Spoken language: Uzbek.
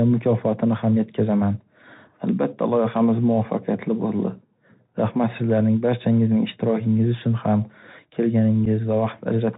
mukofotini ham yetkazaman. Albatta loyihamiz muvoffaqiyatli bo’lli. Rahmat sizlarning barchangizning ishtirokingiz uchun ham, kelganingiz vaqt